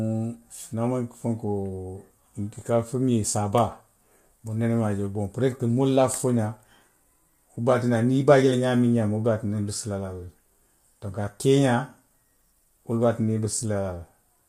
niŋ a maŋ ke fenkoo, i ka a fo miŋ ye saa baa, wo nnene maŋ a je, boŋ poteetiri moolu la a fo ňaa, wo be a tinna la niŋ i bea a je la ňaa miŋ ňaama wo be atinna la i be silaŋ na a la. Donuk a keeňaa, wo le be a tinna la i be silanna a la.